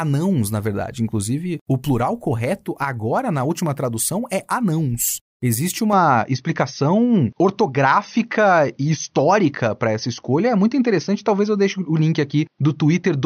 anãos na verdade, inclusive o plural correto agora na última tradução é anãos. Existe uma explicação ortográfica e histórica para essa escolha, é muito interessante. Talvez eu deixe o link aqui do Twitter do